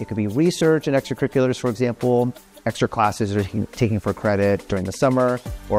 It could be research and extracurriculars, for example, extra classes they're taking for credit during the summer, or